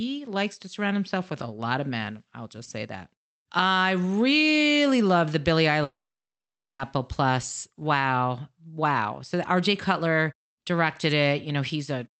likes to surround himself with a lot of men. I'll just say that. I really love the Billie Eilish Apple Plus. Wow. Wow. So RJ Cutler directed it. You know, he's a